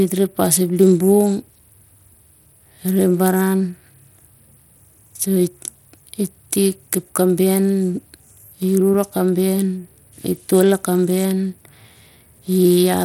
dit re pas ep limbung, rere baran. itik kaben, iruh ra kaben, itol a kaben, ihat